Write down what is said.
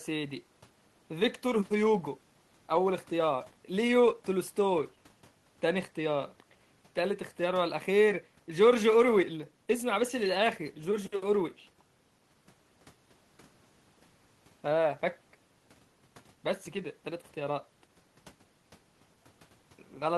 سيدي فيكتور هيوجو اول اختيار ليو تولستوي تاني اختيار تالت اختيار والاخير جورج اورويل اسمع بس للاخر جورج اورويل اه فك بس كده تلات اختيارات غلط